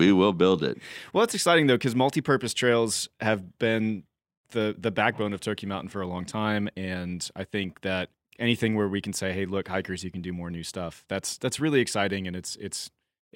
we will build it. Well, it's exciting though because multi-purpose trails have been the the backbone of Turkey Mountain for a long time, and I think that anything where we can say, "Hey, look, hikers, you can do more new stuff." That's that's really exciting, and it's it's